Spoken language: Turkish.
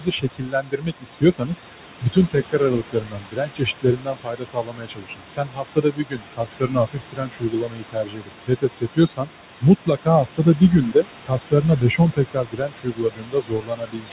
şekillendirmek istiyorsanız bütün tekrar aralıklarından, direnç çeşitlerinden fayda sağlamaya çalışın. Sen haftada bir gün kaslarına hafif direnç uygulamayı tercih edip pilates yapıyorsan mutlaka haftada bir günde kaslarına 5-10 tekrar direnç uyguladığında zorlanabileceğin